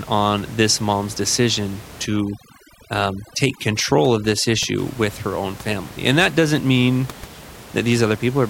on this mom's decision to um, take control of this issue with her own family. And that doesn't mean that these other people are